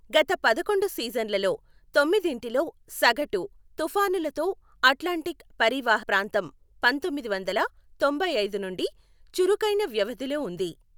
గత పదకొండు సీజన్లలో తొమ్మిదింటిలో సగటు తుఫానులతో అట్లాంటిక్ పరీవాహక ప్రాంతంపంతొమ్మిది వందల తొంభైఐదు నుండి చురుకైన వ్యవధిలో ఉంది.